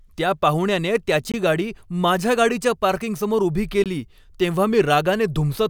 त्या पाहुण्याने त्याची गाडी माझ्या गाडीच्या पार्किंगसमोर उभी केली तेव्हा मी रागाने धुमसत